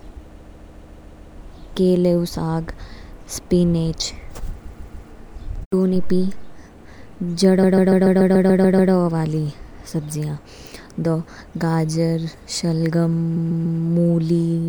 केले ऊ साग, स्पेनेज। दो निपी जडो वाली सब्ज़ियां दो, गाजर, शलगम, मूली,